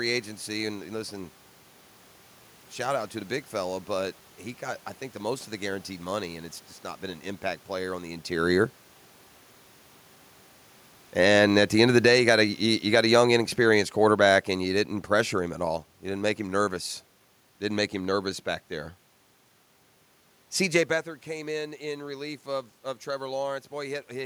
agency, and, and listen, shout out to the big fella, but he got, I think, the most of the guaranteed money, and it's just not been an impact player on the interior. And at the end of the day, you got a you, got a young, inexperienced quarterback, and you didn't pressure him at all. You didn't make him nervous. Didn't make him nervous back there. C.J. Beathard came in in relief of of Trevor Lawrence. Boy, he hit he